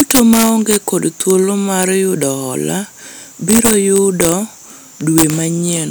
duto maonge kod thuolo mar yudo hola biro yudo dwe manyien